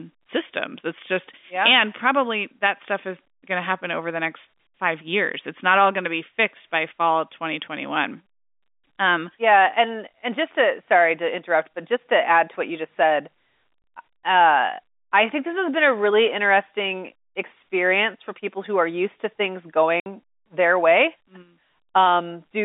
systems. It's just yeah. and probably that stuff is going to happen over the next 5 years. It's not all going to be fixed by fall 2021. Um Yeah, and and just to sorry to interrupt, but just to add to what you just said, uh I think this has been a really interesting experience for people who are used to things going their way mm-hmm. um, due